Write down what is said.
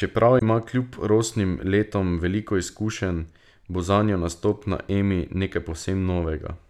Čeprav ima kljub rosnim letom veliko izkušenj, bo zanjo nastop na Emi nekaj povsem novega.